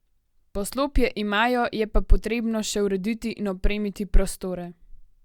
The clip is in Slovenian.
Poslopje imajo, je pa potrebno še urediti in opremiti prostore.